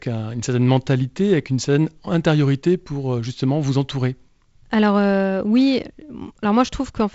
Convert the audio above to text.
une certaine mentalité, avec une certaine intériorité pour euh, justement vous entourer Alors euh, oui, alors moi je trouve qu'en